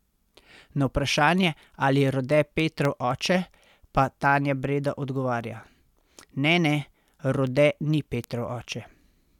Na vprašanje, ali je Rode Petrov oče, pa Tanja Breda odgovarja: 'Ne, ne, Rode ni Petrov oče.